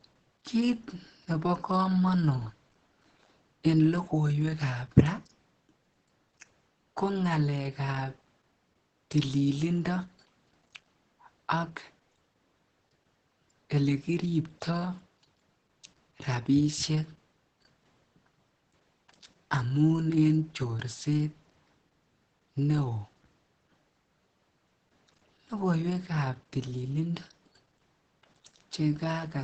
Kiit nebo komonut en lokoiwekab raa ko ngalekab tililindo ak elekiribto rabishek amun en chorset neoo, lokoiwekab tililindo chekakas